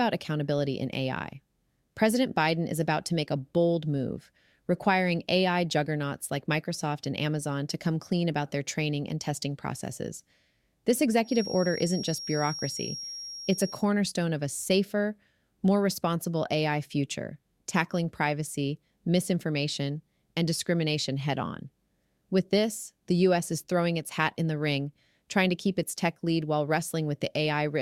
about accountability in AI. President Biden is about to make a bold move, requiring AI juggernauts like Microsoft and Amazon to come clean about their training and testing processes. This executive order isn't just bureaucracy, it's a cornerstone of a safer, more responsible AI future tackling privacy, misinformation, and discrimination head on. With this, the US is throwing its hat in the ring, trying to keep its tech lead while wrestling with the AI